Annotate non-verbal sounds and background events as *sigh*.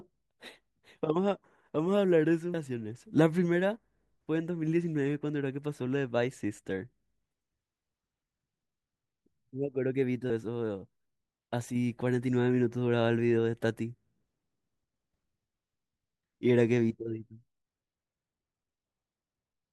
*laughs* Vamos a, vamos a hablar de sus cancelaciones. La primera fue en 2019 cuando era que pasó lo de Vice Sister. Yo me acuerdo que vi todito eso. Así 49 minutos duraba el video de Tati. Y era que vi todo.